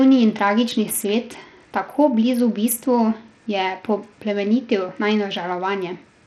in tragični svet, tako blizu bistvu, je poplemenitil najino žalovanje.